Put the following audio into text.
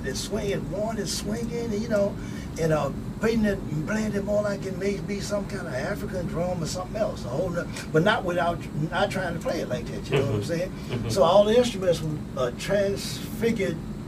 and swinging one and swinging and, you know and uh playing it playing it more like it may be some kind of african drum or something else a whole nother, but not without not trying to play it like that you know what i'm mm-hmm. saying mm-hmm. so all the instruments were uh, transfigured